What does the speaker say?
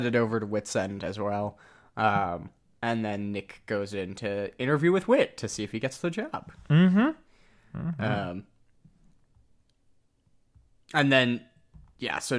headed over to Whit's End as well, um, and then Nick goes in to interview with Whit to see if he gets the job. Mm-hmm. mm-hmm. Um, and then yeah, so